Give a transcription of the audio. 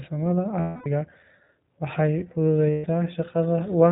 farsamada casriga ah waxay fududeyneysaa shaqada waana